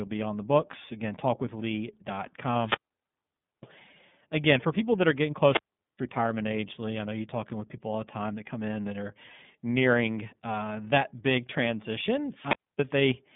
you'll be on the books. Again, talkwithlee.com. again, for people that are getting close retirement age, Lee, I know you're talking with people all the time that come in that are nearing uh, that big transition. they